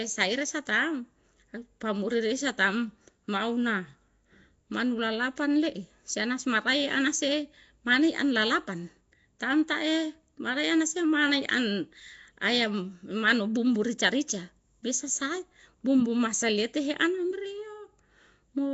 saire sa tam, pamuri re sa tammau na manu lalapan le'e sa na si maraya anase mani an lalapan tam ta'e maraya na se ma nai an yam manu bumbu rica rica. Bisa sae bumbu maselete he ana meriyo, mo